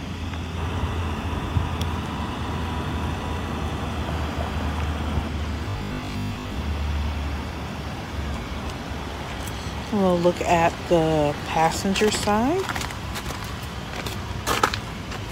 We'll look at the passenger side.